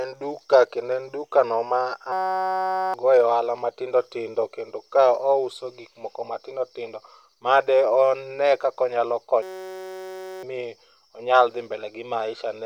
en duka kendo en dukano ma goye ohala matindo tindo kendo kae ouso gik oko matindo tindo ma deone konyalo madimi onyal dhi mbele gi maishane